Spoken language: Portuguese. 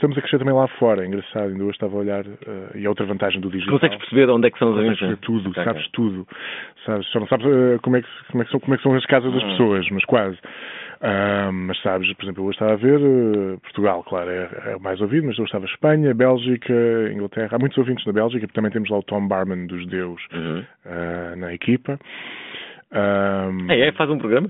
estamos a crescer também lá fora, é engraçado. Ainda hoje estava a olhar, uh, e a é outra vantagem do digital. Consegues perceber onde é que são as agências? tudo, okay, sabes tudo, sabes, só não sabes uh, como, é que, como, é que são, como é que são as casas das hum. pessoas, mas quase. Uh, mas sabes, por exemplo, hoje estava a ver eh, Portugal, claro, é, é, o mais ouvido, mas hoje estava Espanha, Bélgica, Inglaterra. Há muitos ouvintes na Bélgica, porque também temos lá o Tom Barman dos Deus uhum. Ah, na equipa. Um, ah, é, é, faz um programa?